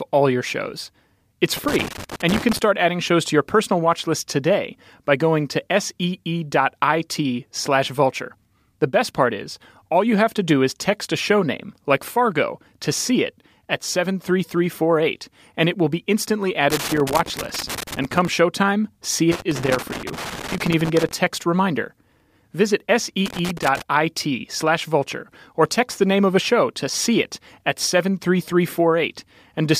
all your shows. It's free and you can start adding shows to your personal watch list today by going to see.it slash vulture. The best part is, all you have to do is text a show name, like Fargo, to see it at 73348, and it will be instantly added to your watch list. And come showtime, see it is there for you. You can even get a text reminder. Visit see.it slash vulture or text the name of a show to see it at 73348 and